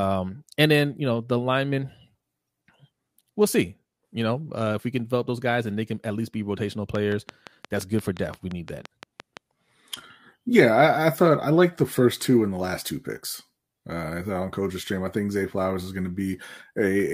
Um, and then you know the linemen. We'll see. You know, uh, if we can develop those guys and they can at least be rotational players, that's good for depth. We need that. Yeah, I, I thought I liked the first two and the last two picks. Uh, I thought on Coach's stream, I think Zay Flowers is going to be a,